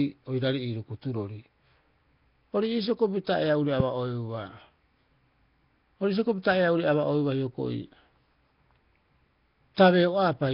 oiraarei ii rukuturori. Ori iisio hioko'i pita ea'ure aba'oeuba hioko'i tabeo'aapa